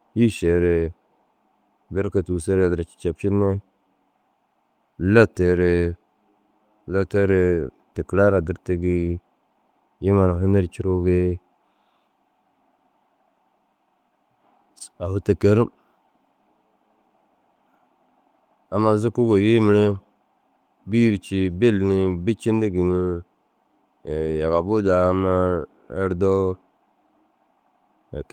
yîšeere berke tigisoore addira cicapcine letteere lettoore tekeraa na dirtigi yima na hun nu curuugi. Agu te ke ru ammaa zukugo yii mere bîi ru cii bil ni bicindigi ni yaga buu daha ammaa erdoo te